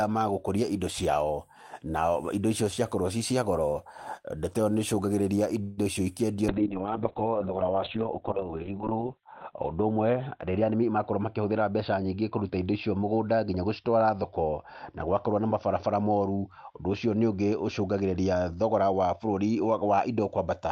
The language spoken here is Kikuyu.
magũkũria indo ciao, nao indo icio ciakorwo ciĩ cia goro, ndeto ĩyo nĩ ĩcũngagĩrĩra indo icio ikĩendio thĩ-inĩ wa thoko, thogora wacio ũkorwo wĩ igũrũ, o ũndũ ũmwe rĩrĩa arĩmi makorwo makĩhũthĩra mbeca nyingĩ kũruta indo icio mũgũnda nginya gũcitwara thoko na gwakorwo na mabarabara moru, ũndũ ũcio nĩ ũngĩ ũcũngagĩrĩria thogora wa indo kwambata